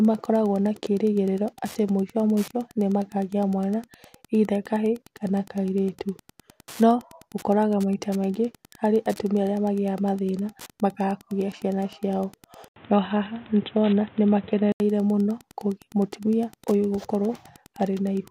nĩmakoragwo na kĩrĩgĩrĩro atĩ mũico mũico nĩmakagĩa mwana either kahĩĩ kana kairĩtu. No ũkoraga maita maingĩ harĩ atumia arĩa magĩaga mathĩna makaga kũgĩa ciana ciao, no haha nĩtũrona nĩmakenereire mũno mũtumia ũyũ gũkorwo arĩ na ihu.